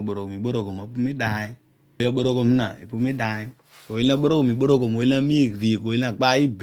oboroghom iboroghom apu miidiiny ooy aboroghom zina apu miidiny ooy olo naboroghom iboroghom ooy ozo nagbaay